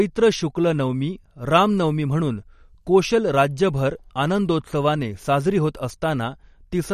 चैत्र शुक्ल नवमी रामनवमी म्हणून कोशल राज्यभर आनंदोत्सवाने साजरी होत असताना तिसरा